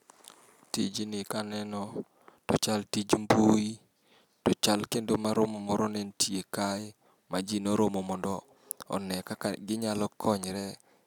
Tijni ka aneno to ochal tij mbui, to ochal kendo maromo moro ne nitie kae ma ji noromo mondo one kaka nyalo konyre